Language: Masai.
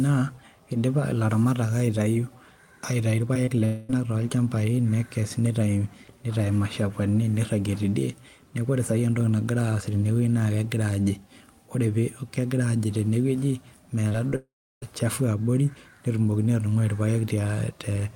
naidipa laramatak aitau irpaek tolchambai nekes niragie tindie neau ore entoki nagira aas na kegira aji tenewueji metadoi olchafu petumokini atungai